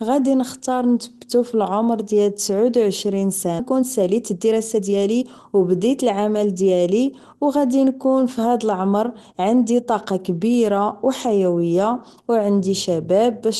غادي نختار نتبتو فعمر ديال تسعود و عشرين سنة غنكون ساليت الدراسة ديالي و بديت العمل ديالي و غادي نكون فهاد العمر عندي طاقة كبيرة و حيوية و عندي شباب باش